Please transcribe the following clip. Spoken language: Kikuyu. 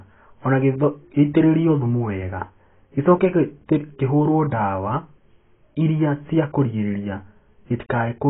ona gĩitĩrĩrio thumu wega. Gĩcoke kĩhũrwo ndawa irĩa ciakũgirĩrĩria gĩtikae